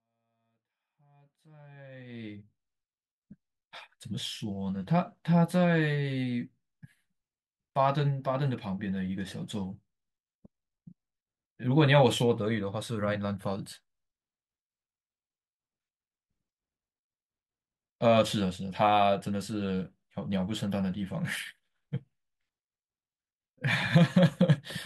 啊、他在怎么说呢？他他在巴登巴登的旁边的一个小州。如果你要我说德语的话，是 Rheinland-Pfalz。呃，是的，是的，他真的是鸟鸟不生蛋的地方，